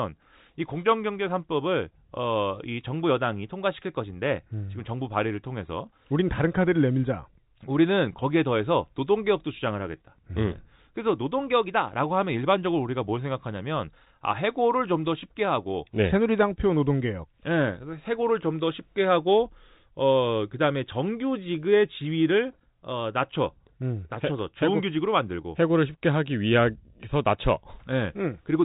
이 공정경제 삼법을 어, 이 정부 여당이 통과시킬 것인데 음. 지금 정부 발의를 통해서 우린 다른 카드를 내밀자. 우리는 거기에 더해서 노동개혁도 주장을 하겠다. 음. 예. 그래서 노동개혁이다라고 하면 일반적으로 우리가 뭘 생각하냐면 아 해고를 좀 더 쉽게 하고 네. 새누리당표 노동개혁. 예, 네, 해고를 좀 더 쉽게 하고 어 그다음에 정규직의 지위를 어 낮춰 음. 낮춰서 주원규직으로 만들고 해고를 쉽게 하기 위해서 낮춰. 네. 음. 그리고